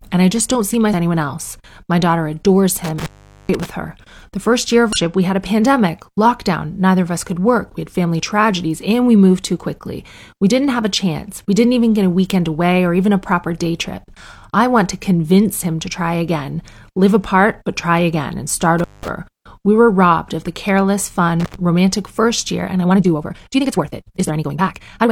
And I just don't see myself anyone else. My daughter adores him, her. The first year of relationship, we had a pandemic, lockdown, neither of us could work, we had family tragedies, and we moved too quickly. We didn't have a chance. We didn't even get a weekend away or even a proper day trip. I want to convince him to try again, live apart, but try again and start over. We were robbed of the careless, fun, romantic first year, and I want a do over. Do you think it's worth it? Is there any going back? How do